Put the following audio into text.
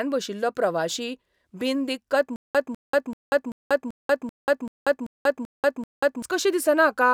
बशिल्लो प्रवाशी बिनदिक्कत कशें दिसना हाका!